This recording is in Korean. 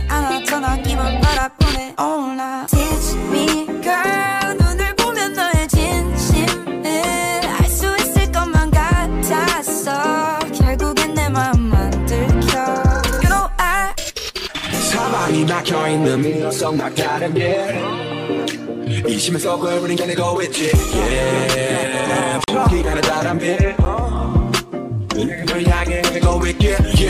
안와 전화 기만 바라보네 All night Teach me girl 눈을 보면 너의 진심을 알 수 있을 것만 같았어 결국엔 내 맘만 들켜 You know I 사방이 막혀있는 민성 막다른 길 이심에 썩을 우린 견내고 있지 yeah. 포기가는 바람길 늘 향해 가고 있길